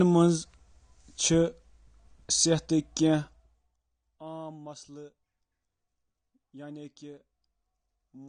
منٛز صحتٕکۍ عام مسلن منٛز چھِ آرتھرائٹس،